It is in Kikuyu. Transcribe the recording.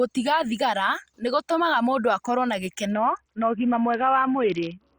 Gũtiga thigara nĩ gũtũmaga mũndũ akorũo na gĩkeno na ũgima mwega wa mwĩrĩ.